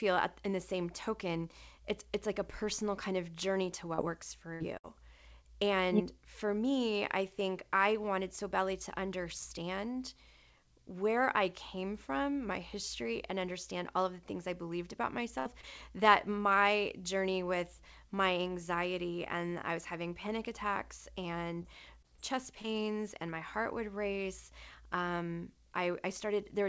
feel at, in the same token, it's it's like a personal kind of journey to what works for you. And for me, I think I wanted Sobelli to understand where I came from, my history, and understand all of the things I believed about myself. That my journey with my anxiety, and I was having panic attacks and chest pains, and my heart would race. Um, I, I started, there